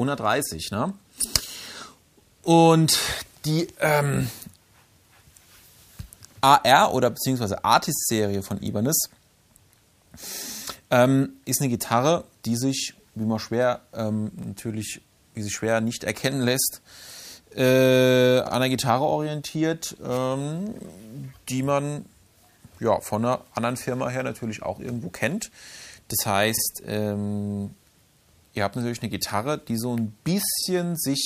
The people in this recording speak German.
AR230. Ne? Und die ähm, AR oder beziehungsweise Artist-Serie von Ibanez ähm, ist eine Gitarre, die sich, wie man schwer ähm, natürlich, wie sich schwer nicht erkennen lässt, äh, an der Gitarre orientiert, ähm, die man ja, von einer anderen Firma her natürlich auch irgendwo kennt. Das heißt, ähm, Ihr habt natürlich eine Gitarre, die so ein bisschen sich